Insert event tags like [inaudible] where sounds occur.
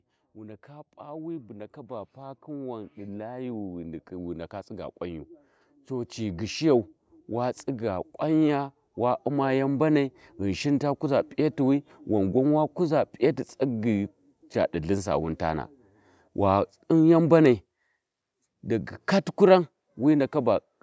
wu ndaka p’a wi bu ndaka pa khin wandi layu [unintelligible] bu wu ndaka tsiga ƙwanyu so ci gyishiyau wa tsigge ƙwauya wa uma ya mbanai ghinshinta kuza p’iyatuwi wangwan wa kuza piyati tsagyi dadi ithiusawun tana wa un yau mbanciwi daga kat kurak wi ndaka